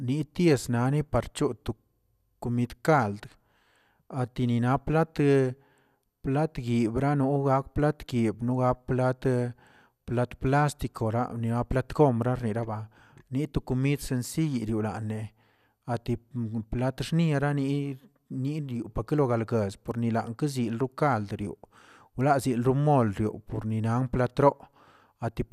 Nities nani parchoto komid kald, aytinina platə plat yibrano ga platgui no gak plat- plasticona nia plat kombra rneraba, nit to komid sensiy yiriorane ati pug plat xnierani niniꞌo patologalgues pornilagkzi lu kaldriu walzi molryo o porninan patrok ati